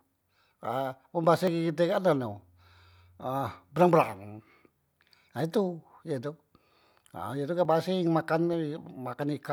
aa men base kite kak anu ah berang- berang ha itu ye tu nah ye tu kak baseng makan makan ikan